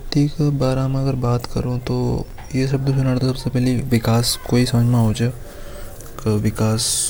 के बारे में अगर बात करूं चू तो प्रगति मतलब विकास सीधी सीधे मतलब च की